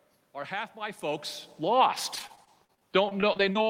are half my folks lost? Don't know, they know